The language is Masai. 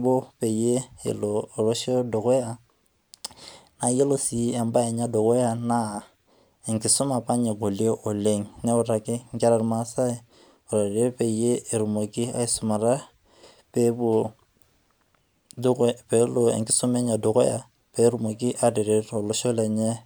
tenebo peyie elo olosho dukuya naa iyilo sii ebae enye edukuya naa enkisuma apa ninye egolie oleng neutaki inkera ormaasai airorie peyie etumoki aisumata peepuo peelo enkisuma enye dukuya peetumoki ataret olosho lenye